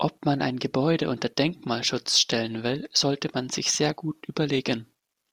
Ob man ein Gebäude unter Denkmalschutz stellen will, sollte man sich sehr gut überlegen.